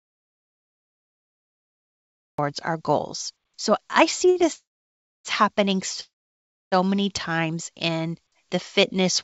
towards our goals. So I see this happening so many times in the fitness